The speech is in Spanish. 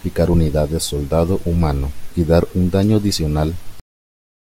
picar unidades soldado humano y dar un daño adicional